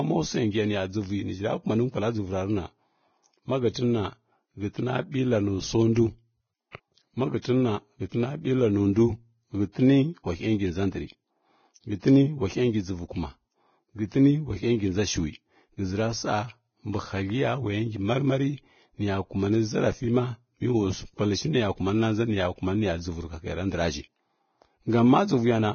mao swai ngiya nə ya dʒəvoi nə ʒhi ra kumani kwana drəvoi vara na ma hətəna, hətəna ɓallə na ndw hətənə wa hya, ngi ndʒa dəgəvə, hətənə wahə ngi dʒəvoi kuma hətənə wa hya ngi dʒa shəwi ləʒəra sa mbə hadləya wa yə mnpi mar mai hyə nya kumani ʒa afi ma mə wa kwalləshinə ya kumonə na ndʒə nə ya dʒəvoi rə hahə ra ndʒghəra ʒhi gam ma dʒəvi ya na